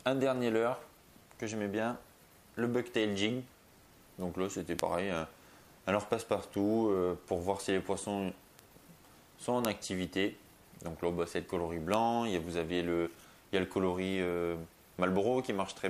dernier leurre que j'aimais bien, le bucktail jig. Donc là, c'était pareil, alors passe-partout euh, pour voir si les poissons sont en activité. Donc là, bah, c'est le coloris blanc. Il y a, vous avez le, le coloris euh, Malboro qui marche très